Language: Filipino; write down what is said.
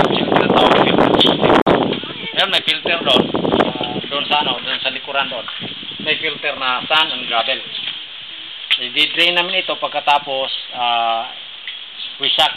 Ayan, may filter doon. Uh, doon sa ano, doon sa likuran doon. May filter na sand and gravel. I-drain namin ito pagkatapos uh, we suck